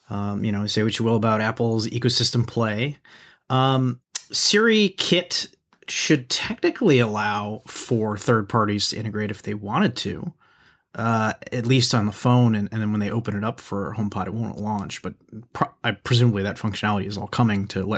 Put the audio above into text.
Um, you know, say what you will about Apple's ecosystem play. Um, SiriKit should technically allow for third parties to integrate if they wanted to uh, at least on the phone, and, and, then when they open it up for HomePod, it won't launch. But I, presumably that functionality is all coming to let